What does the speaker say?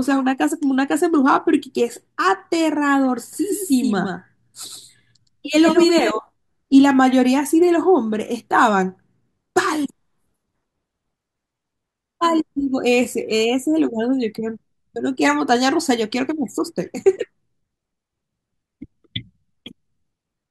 sea, una casa como una casa embrujada, pero que, que es aterradorcísima. Y en los videos, y la mayoría así de los hombres estaban. Ay, digo, ese, ese es el lugar donde yo quiero. Yo no quiero montaña rusa, yo quiero que me asusten.